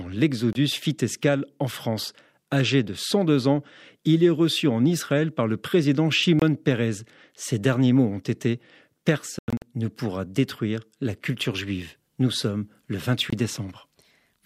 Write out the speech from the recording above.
l'Exodus fit escale en France. Âgé de 102 ans, il est reçu en Israël par le président Shimon Peres. Ses derniers mots ont été personne ne pourra détruire la culture juive. Nous sommes le 28 décembre.